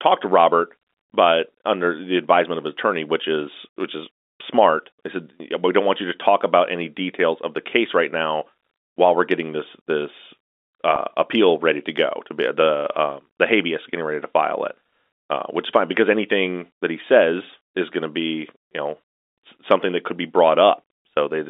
talked to Robert, but under the advisement of his attorney, which is which is smart. They said we don't want you to talk about any details of the case right now while we're getting this this uh, appeal ready to go to be the uh, the habeas getting ready to file it, uh, which is fine because anything that he says is going to be you know something that could be brought up so they